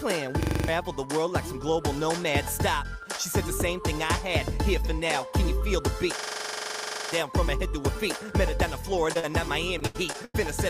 plan? We travel the world like some global nomad. Stop. She said the same thing I had. Here for now, can you feel the beat? down from her head to her feet. Met her down in Florida, not Miami heat. Finna set